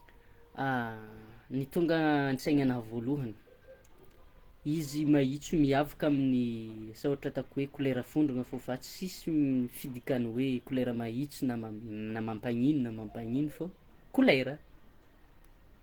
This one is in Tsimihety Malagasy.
ny tonga antsenanah voalohany izy mahintso miavaka amin'ny kolera fondrana fô fa tsisy fidikany hoe kolera mahintso na mampanino na mampanino fô kolera.